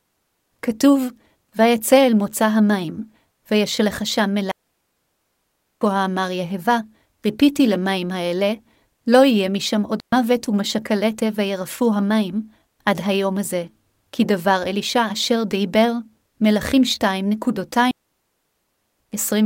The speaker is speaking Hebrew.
כתוב, ויצא אל מוצא המים, וישלך שם מלח, כה אמר יהבה, ריפיתי למים האלה, לא יהיה משם עוד מוות ומשקלטה וירפו המים, עד היום הזה. כי דבר אלישע אשר דיבר, מלכים 2221